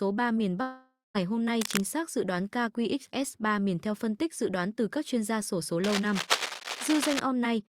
số 3 miền Bắc ngày hôm nay chính xác dự đoán KQXS 3 miền theo phân tích dự đoán từ các chuyên gia sổ số lâu năm. Dư danh nay